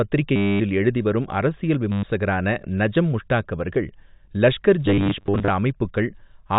பத்திரிக்கை ஒன்றில் எழுதிவரும் அரசியல் விமர்சகரான நஜம் முஷ்டாகவர்கள் லஷ்கர் ஜெயீஷ் போன்ற அமைப்புக்கள்